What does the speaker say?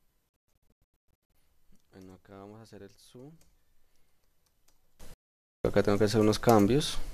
bueno acá vamos a hacer el zoom acá tengo que hacer unos cambios